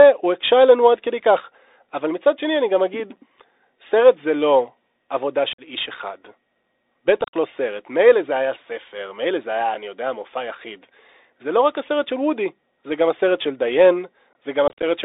הוא הקשה עלינו עד כדי כך. אבל מצד שני אני גם אגיד, סרט זה לא עבודה של איש אחד. בטח לא סרט. מילא זה היה ספר, מילא זה היה, אני יודע, מופע יחיד. זה לא רק הסרט של וודי, זה גם הסרט של דיין, זה גם הסרט של